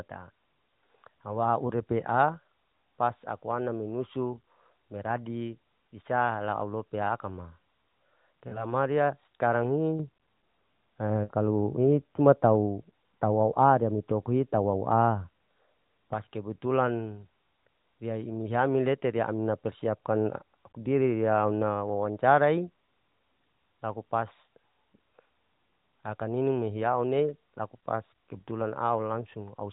manata, awa ure pea pas akuana menusu, meradi, pisa au alopea akama, tela mariya sekarang hi, haa kalau i cuma tau-tau au ariya mitoko hi tau wau a, pas kebutulan riya imi hame lete persiapkan au diri diauna wawancara'i laku pas kaka nining me hiyau nei laku pas kebutulan au langsung au